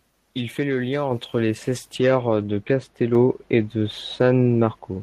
Il fait le lien entre les sestieres de Castello et de San Marco.